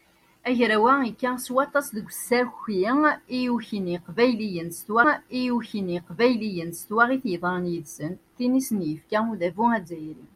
Agraw-a yekka s waṭas deg usaki i yukin yiqbayliyen s twaɣit yeḍran yid-sen, tin i sen-yefka udabu azzayri.